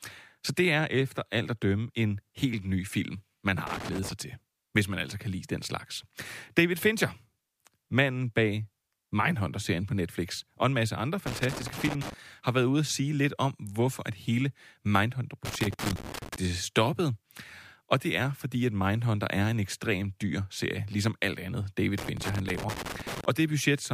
Så det er efter alt at dømme en helt ny film, man har glædet sig til, hvis man altså kan lide den slags. David Fincher, manden bag Mindhunter-serien på Netflix, og en masse andre fantastiske film, har været ude at sige lidt om, hvorfor at hele Mindhunter-projektet det stoppede. Og det er, fordi at Mindhunter er en ekstrem dyr serie, ligesom alt andet David Fincher han laver. Og det budget, som